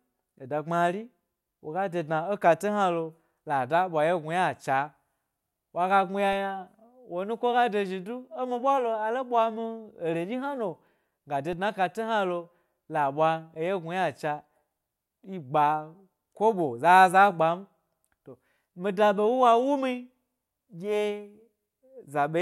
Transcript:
eda gbmari woga de dna ekate hnalo lada ɓwa ye gnuacha, waga gbmi yna yna wo nako ga de zhi du emi ɓwalo alo ɓwami ere dyi hna no ga de dna'kate hnalo la ɓwa eye gnuacha yi gba kobo, zaza gba n. To, mida ɓewu wa wuni ɗye za ɓe